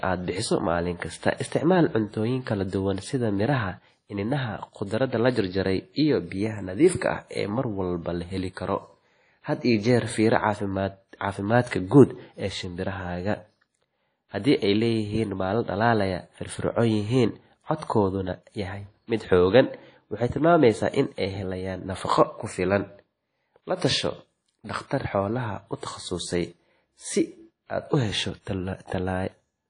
aad bixiso maalin kasta. Isticmaal cuntooyin kala duwan sida miraha, iniinaha, khudradda la jarjaray iyo biyaha nadiifka ah ee mar walba la heli karo. Had iyo jeer fiiri caafimaadka guud ee shimbirahaaga. Haddii ay leeyihiin baalal dhalaalaya, firfircoon yihiin, codkooduna yahay mid xooggan, waxay tilmaamaysaa in ay helayaan nafaqo ku filan. La tasho dhakhtar xoolaha ku takhasusay si aad u hesho